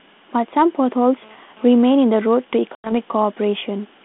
but some potholes remain in the road to economic cooperation